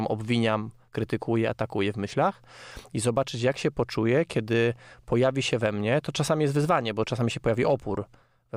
obwiniam, krytykuję, atakuję w myślach i zobaczyć, jak się poczuję, kiedy pojawi się we mnie, to czasami jest wyzwanie, bo czasami się pojawi opór,